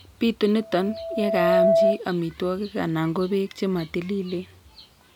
Bitu nitok yekaam chi amitwogik anan ko beek chematilileen